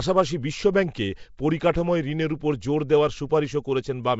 পাশাপাশি বিশ্বব্যাঙ্ককে, পরিকাঠামোয়, ঋণের উপর জোর দেওয়ার সুপারিশও করেছেন,